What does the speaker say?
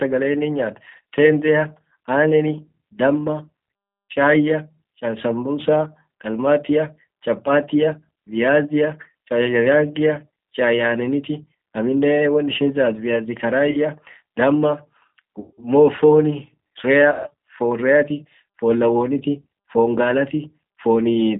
sagalen innin nyaat tendea, aaneni, damma, chaia, sambusa, qalmaatia, chapatia, viazia, chai chai aaneniti, aminne won ishin viazi karaia, damma, mo fooni, rea, fon reati, foon lawwoniti, fon galati, foon